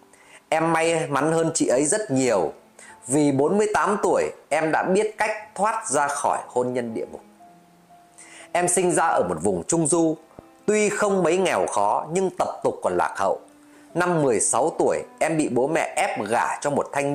Em may mắn hơn chị ấy rất nhiều. Vì 48 tuổi, em đã biết cách thoát ra khỏi hôn nhân địa ngục. Em sinh ra ở một vùng trung du, tuy không mấy nghèo khó nhưng tập tục còn lạc hậu. Năm 16 tuổi, em bị bố mẹ ép gả cho một thanh